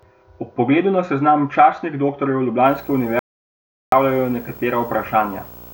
Ob pogledu na seznam častnih doktorjev ljubljanske univerze zastavljajo nekatera vprašanja.